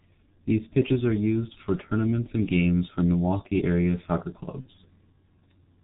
These pitches are used for tournaments and games for Milwaukee area soccer clubs.